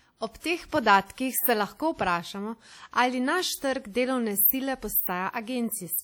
Ob teh podatkih se lahko vprašamo, ali naš trg delovne sile postaja agencijski?